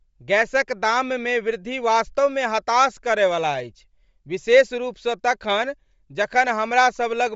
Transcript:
गैसक दाममे वृद्धि वास्तवमे हताश करैवला अछि, विशेष रूपसँ तखन, जखन हमरासभ लग